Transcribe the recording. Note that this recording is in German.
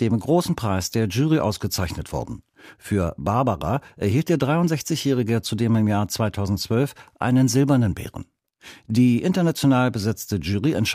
dem großen Preis der Jury ausgezeichnet worden. Für Barbara erhielt der 63-Jährige zudem im Jahr 2012 einen silbernen Bären. Die international besetzte Jury